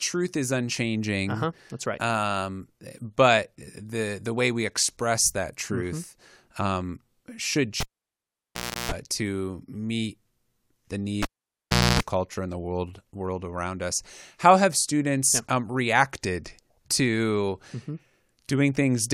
truth is unchanging. Uh-huh, that's right. Um, but the the way we express that mm-hmm. truth. Mm-hmm. Um, should uh, to meet the needs culture and the world world around us. How have students um, reacted to mm-hmm. doing things